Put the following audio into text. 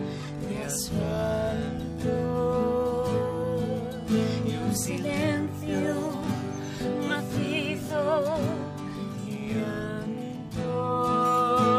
de asfalto y un silencio macizo. Y llanto,